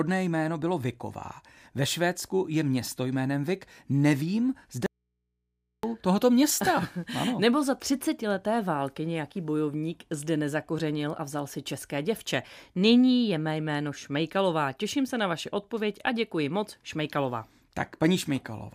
rodné jméno bylo Viková. Ve Švédsku je město jménem Vik. Nevím, zda tohoto města. Ano. Nebo za 30 leté války nějaký bojovník zde nezakořenil a vzal si české děvče. Nyní je mé jméno Šmejkalová. Těším se na vaši odpověď a děkuji moc, Šmejkalová. Tak, paní Šmejkalová,